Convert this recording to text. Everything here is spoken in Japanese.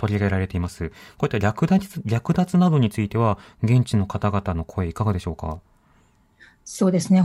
取り上げられていますこういった略奪略奪などについては現地の方々の声いかがでしょうかそうですね